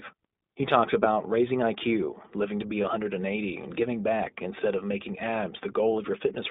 He talks about raising IQ, living to be 180, and giving back instead of making abs the goal of your fitness